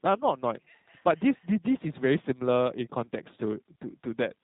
but I'm not annoyed but this thi~ this is very similar in context to to to that